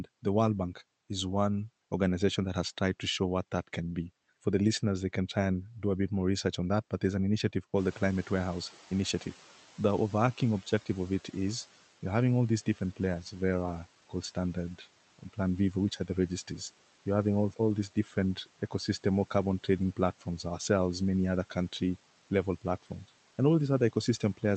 the World Bank is one organization that has tried to show what that can be. For the listeners, they can try and do a bit more research on that, but there's an initiative called the Climate Warehouse Initiative. The overarching objective of it is you're having all these different players, Verra, Gold Standard, Plan Vivo, which are the registries you're having all, all these different ecosystem or carbon trading platforms ourselves, many other country level platforms, and all these other ecosystem players